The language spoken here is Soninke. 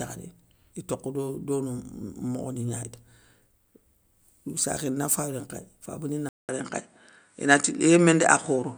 ntakha rini, itokho do dono mokhoni gnay ta. Sakhé na faré nkhay, fabani na faré nkhay, i rémé ndé a khoro